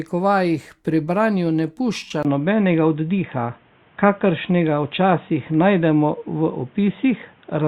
narekovajih pri branju ne pušča nobenega oddiha, kakršnega včasih najdemo v opisih,